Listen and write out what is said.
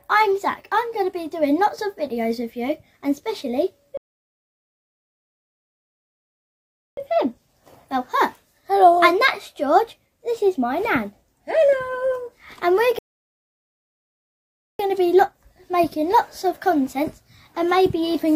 I'm Zach. I'm going to be doing lots of videos with you, and especially with him. Well, her. Hello. And that's George. This is my nan. Hello. And we're going to be lo making lots of content, and maybe even